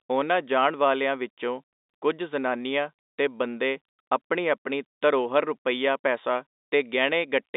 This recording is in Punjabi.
ਉਨ੍ਹਾਂ ਜਾਣ ਵਾਲਿਆਂ ਵਿੱਚੋਂ ਕੁਝ ਜ਼ਨਾਨੀਆਂ ਤੇ ਬੰਦੇ ਆਪਣੀ ਆਪਣੀ ਧਰੋਹਰ ਰੁਪਈਆ ਪੈਸਾ ਤੇ ਗਹਿਣੇ ਗੱਟੇ